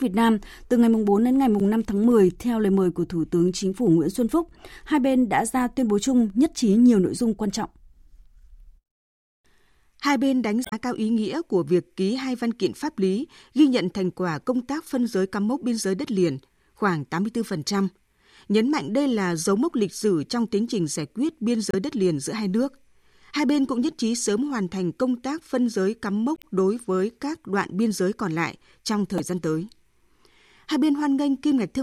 Việt Nam từ ngày 4 đến ngày 5 tháng 10 theo lời mời của Thủ tướng Chính phủ Nguyễn Xuân Phúc. Hai bên đã ra tuyên bố chung nhất trí nhiều nội dung quan trọng. Hai bên đánh giá cao ý nghĩa của việc ký hai văn kiện pháp lý ghi nhận thành quả công tác phân giới cắm mốc biên giới đất liền, khoảng 84%. Nhấn mạnh đây là dấu mốc lịch sử trong tiến trình giải quyết biên giới đất liền giữa hai nước – Hai bên cũng nhất trí sớm hoàn thành công tác phân giới cắm mốc đối với các đoạn biên giới còn lại trong thời gian tới. Hai bên hoan nghênh kim ngạch thương